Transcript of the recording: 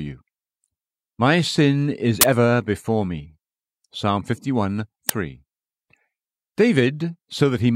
you. My sin is ever before me. Psalm 51 3. David, so that he